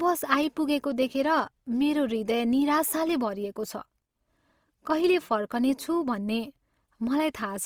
बस आइपुगेको देखेर मेरो हृदय निराशाले भरिएको छ। कहिले फर्कनेछु भन्ने मलाई थाहा